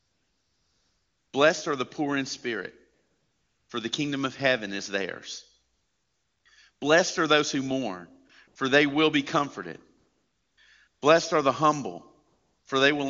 Blessed are the poor in spirit, for the kingdom of heaven is theirs. Blessed are those who mourn, for they will be comforted. Blessed are the humble, for they will